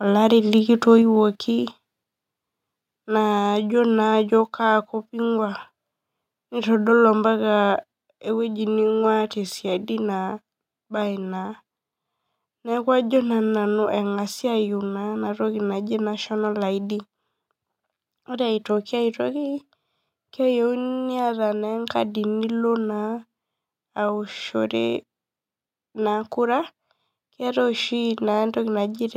larin likitoiwoki na kaakop ingia nitadol mbaka ewoi ningua tesiadi neaku ajo na nanu engasa ayieu entoki naji nationa id ore si aitoki keyieuni niata enkadi nioshore kura keetai oshi entoki naji